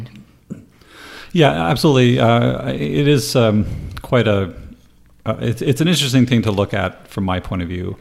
Yeah, absolutely. Uh, it is um, quite a uh, it's, it's an interesting thing to look at from my point of view.